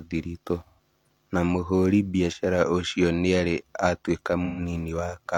menathiritũ, na mũhũri biacara ũcio nĩarĩ atuĩka mũnini wa